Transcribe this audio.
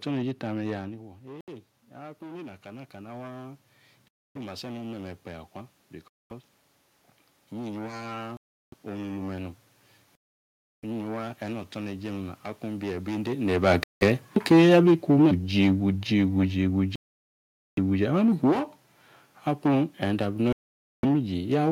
otso̱neje tame yaha ni fuo! Eheyi akung inima kanakana waa, yi oma asenong me̱me̱ kpe̱ akwa because inyinyi waa ong nonu me̱ nom, inyinyi waa e̱ne̱ otsoneje onu nom. Akung bi yiebuo ende neyi ba ageyi okey ya bikuna jegu jegu jegu jegu nama ani what akung e̱nde̱ abrino̱ yomiji, yafu